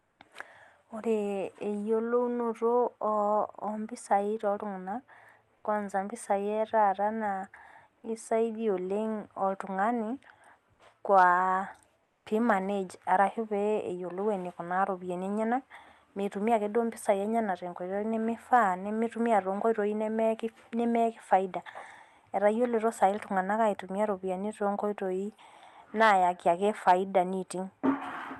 ore eyiolounoto oo impisai too iltung'anak kwanza impishai etaata naa kisaidia oleng oltung'ani pee emanage pee eyiolou eniko tenitumiya impisai enyanak mitumiya akeduo impisai too inkoitoi nemeyaki faida, etayiolito sai iltung'anak aitumiya iropiyiani too inkoitoi nayaki ake faida neiting'.